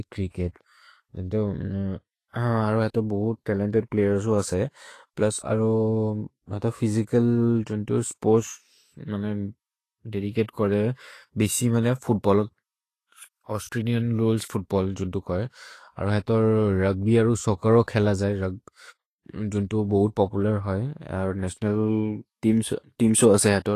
च्रिच्केत्। जन्ते अरो हत बोहोत् तलेन्तेद् प्लयेर्स् हो अस है। प्लुस् अरो हत फ्य्सिचल् जुन्तो स्पोर्त्स् नने देदिचते करे, बेसि मेने फूत्बल्ल्, औस्त्रलिअन् रुलेस् फूत्बल्ल् जुन्तो करे। अरो हत रुग्ब्य् अरो सोच्चेर् हो खेल जये, रुग्ब्य्। जुन्तो बोहोत् पोपुलर् है। अरो नतिओनल् तेअम्स् हो अस है हतर्।